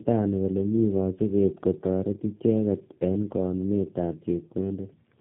Yatani kole mi kasubet kotoret icheket eng konunet ab chepkondok.